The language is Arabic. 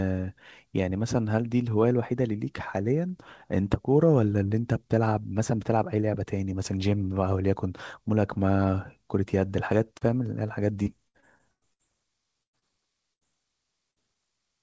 آه يعني مثلا هل دي الهواية الوحيدة اللي ليك حاليا انت كورة ولا اللي انت بتلعب مثلا بتلعب اي لعبة تاني مثلا جيم بقى وليكن ملاكمة كرة يد الحاجات فاهم اللي هي الحاجات دي